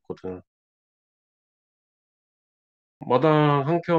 그랬었거든. 마당 한켠에